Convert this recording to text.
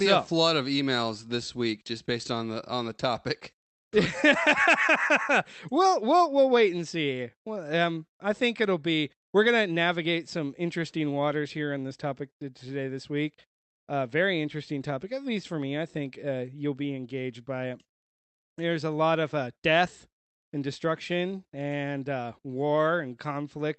be so, a flood of emails this week just based on the on the topic. we'll we'll we'll wait and see. Well, um, I think it'll be we're gonna navigate some interesting waters here on this topic today this week. Uh, very interesting topic, at least for me. I think uh, you'll be engaged by it. There's a lot of uh, death and destruction and uh, war and conflict